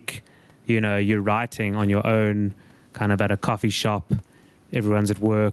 you know, you're writing on your own, kind of at a coffee shop. Everyone's at work,